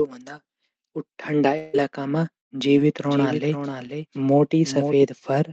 हूदन ठंडा इलाकों मा जीवित रैणू मोटी सफेद फर